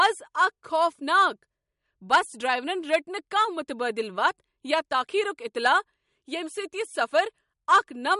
از اکھ خوف ناک۔ بس ڈرایورن رٔٹ نہٕ کانٛہہ متبٲدل وتھ یا تٲخیرک اطلاع، ییٚمہ سۭتۍ یہ سفر اکھ نہ